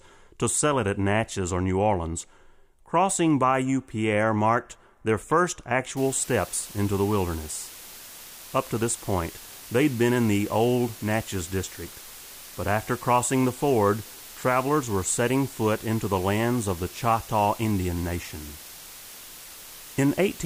to sell it at Natchez or New Orleans, crossing Bayou Pierre marked their first actual steps into the wilderness. Up to this point, they'd been in the old Natchez district, but after crossing the ford, travelers were setting foot into the lands of the Choctaw Indian Nation. In